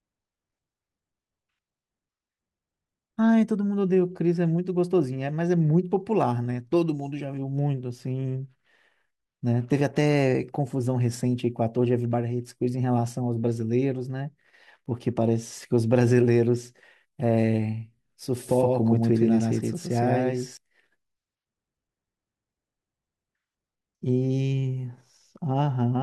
Ai, todo mundo odeia o Chris, é muito gostosinho, é, mas é muito popular, né? Todo mundo já viu muito, assim, né? Teve até confusão recente aí com o ator de Everybody Hates Chris em relação aos brasileiros, né? Porque parece que os brasileiros é, sufocam muito ele nas redes sociais. E... Aham.